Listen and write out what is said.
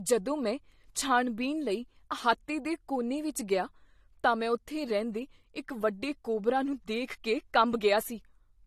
ਜਦੋਂ ਮੈਂ ਛਾਣਬੀਣ ਲਈ ਅਹਾਤੇ ਦੇ ਕੋਨੇ ਵਿੱਚ ਗਿਆ, ਤਾਂ ਮੈਂ ਉੱਥੇ ਰਹਿੰਦੇ ਇੱਕ ਵੱਡੇ ਕੋਬਰਾ ਨੂੰ ਦੇਖ ਕੇ ਕੰਬ ਗਿਆ ਸੀ।